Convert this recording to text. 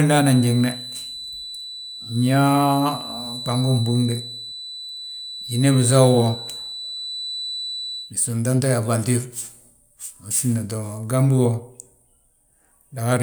ndaani a njiŋne, nyaa gbango gbúŋ de: jine bisaw wo, biso ntante afantir, bsin be ntoo bo, gambi wo, dagaar